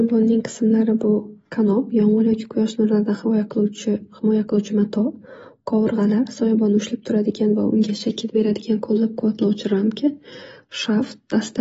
Soyabonning qismlari bu qanob, yomg; ir yoki quyosh nurlaridan himoya qiluvchi mato, qovurg'alar, soyabonni ushlab turadigan va unga shakl berdigan qo'llab quvvotlovchi ramka, shaft dastona